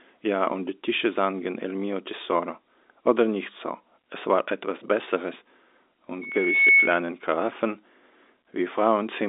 ja, und die Tische sangen El mio tesoro. Oder nicht so, es war etwas Besseres. Und gewisse kleinen Karaffen, wie Frauenzimmer